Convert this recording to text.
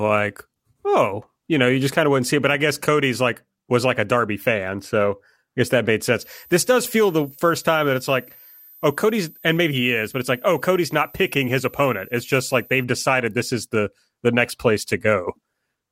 like, oh, you know, you just kind of wouldn't see it. But I guess Cody's like was like a Darby fan, so I guess that made sense. This does feel the first time that it's like oh, Cody's, and maybe he is, but it's like, oh, Cody's not picking his opponent. It's just like they've decided this is the the next place to go.